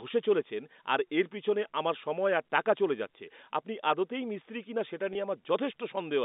ঘষে চলেছেন আর এর পিছনে আমার সময় আর টাকা চলে যাচ্ছে, আপনি আদতেই মিস্ত্রি কিনা সেটা নিয়ে আমার যথেষ্ট সন্দেহ